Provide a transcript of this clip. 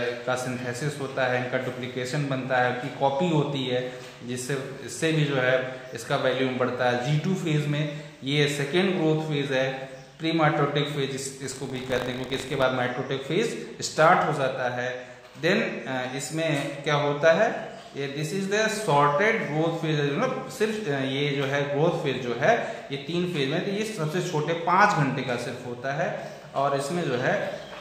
का सिंथेसिस होता है इनका डुप्लीकेशन बनता है की कॉपी होती है जिससे इससे भी जो है इसका वैल्यूम बढ़ता है जी टू फेज़ में ये सेकेंड ग्रोथ फेज़ है प्री माइट्रोटिक फेज इस, इसको भी कहते हैं क्योंकि इसके बाद माइट्रोटिक फेज स्टार्ट हो जाता है देन इसमें क्या होता है ये this is the sorted growth phase मतलब सिर्फ ये जो है ग्रोथ फेज जो है ये तीन फेज में तो ये सबसे छोटे पाँच घंटे का सिर्फ होता है और इसमें जो है